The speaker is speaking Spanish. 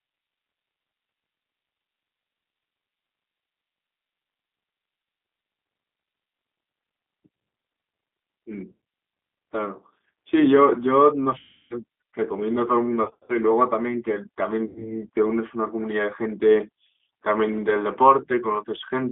Claro. Sí, yo, yo no recomiendo a todo el mundo hacerlo y luego también que también te unes a una comunidad de gente también del deporte, conoces gente,